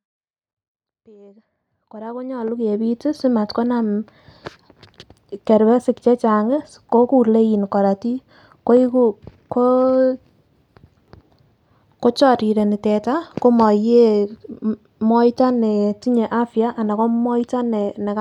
beek Koraa konyolu kepite somat konam kerpesik chechangi kokile korotik koiku kochorireni teta komo iyee moita netinye afya anan ko moita